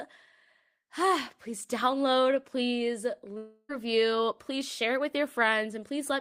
Please download, please leave review, please share it with your friends, and please let